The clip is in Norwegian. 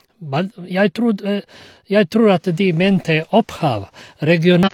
bald jeg trod Jeg tror at de mente opphav, regional